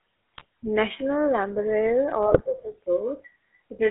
National LambdaRail also supports a